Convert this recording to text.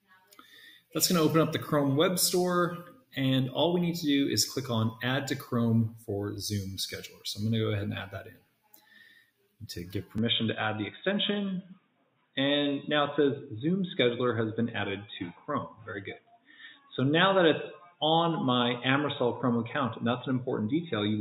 That's going to open up the Chrome Web Store and all we need to do is click on add to Chrome for Zoom scheduler. So I'm gonna go ahead and add that in. To give permission to add the extension. And now it says Zoom scheduler has been added to Chrome. Very good. So now that it's on my Amersol Chrome account, and that's an important detail, you